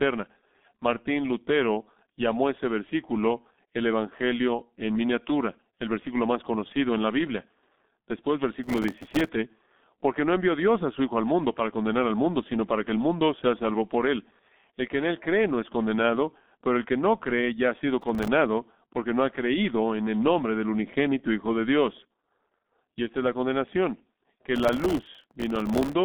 eterna. Martín Lutero llamó ese versículo el Evangelio en miniatura el versículo más conocido en la Biblia. Después, versículo 17, porque no envió Dios a su Hijo al mundo para condenar al mundo, sino para que el mundo sea salvo por él. El que en él cree no es condenado, pero el que no cree ya ha sido condenado, porque no ha creído en el nombre del unigénito Hijo de Dios. Y esta es la condenación, que la luz vino al mundo,